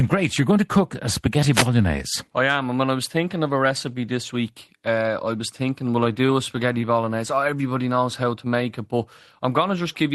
great. You're going to cook a spaghetti bolognese. I am. And when I was thinking of a recipe this week, uh, I was thinking, will I do a spaghetti bolognese? Oh, everybody knows how to make it, but I'm going to just give